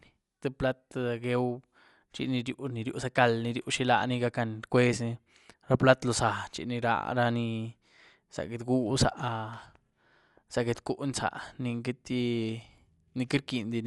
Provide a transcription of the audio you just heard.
te plat´gweuú chi ni riu- ni riuza cald, riu chilani gac´gan cwezní. Ra plat´ looza chi ni raáh raní za getgú, zaáh záah getcuny zaáh, ni queity, ni queity rquinydí ni